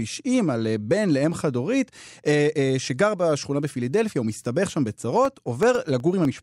ה-90 על אה, בן לאם חד-הורית אה, שגר בשכונה בפילידלפיה, הוא מסתבך שם בצרות, עובר לגור עם